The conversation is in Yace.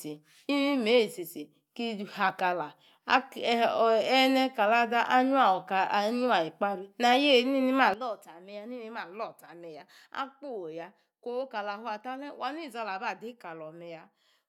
tchi tchi ki haa ka la. Aki oor ene kali ada a'yua okara a'yua ekapri na yeiyinei mi me aloor otcha me ya. Akpoi ya kofu kala fuatalei wa nuizi alaba dei kaloor meya